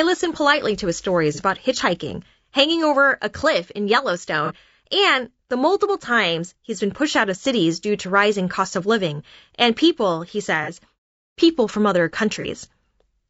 listen politely to his stories about hitchhiking, hanging over a cliff in Yellowstone, and the multiple times he's been pushed out of cities due to rising cost of living and people, he says, people from other countries.